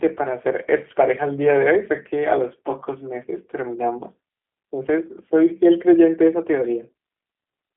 para ser expareja al día de hoy fue que a los pocos meses terminamos. Entonces, soy fiel creyente de esa teoría.